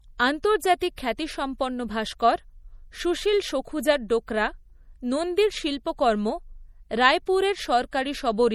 আন্তর্জাতিক খ্যাতিসম্পন্ন ভাস্কর, সুশীল সখুজার ডোকরা, নন্দীর শিল্পকর্ম, রাইপুরের সরকারী শবরী,